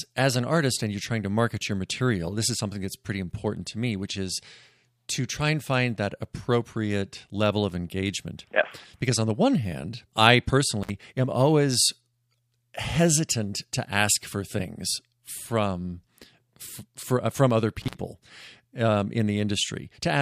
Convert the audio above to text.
as an artist, and you're trying to market your material. This is something that's pretty important to me, which is to try and find that appropriate level of engagement. Yes. Because on the one hand, I personally am always hesitant to ask for things from f- for, uh, from other people um, in the industry to